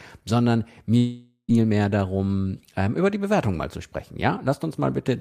sondern mir viel mehr darum, ähm, über die Bewertung mal zu sprechen. Ja, lasst uns mal bitte